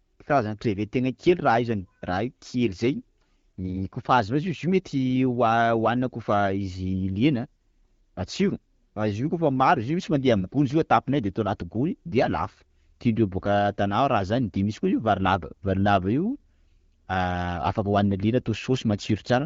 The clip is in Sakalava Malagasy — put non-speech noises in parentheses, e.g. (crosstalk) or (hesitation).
karazana crevette tena kely raha io zany, raha io kely zay, (hesitation) koafa azonao zany izy io mety oahan ohanina koafa izy lena, matsiro, fa zio koafa maro zio, misy mandeha aminy gony zio atapinay, de atao anaty gony de alafo, tiany ndreo boaka a Tana ao raha zany, de misy koa izy io varilava, varilava io afaka hoanina lera atao saosy matsiro tsara,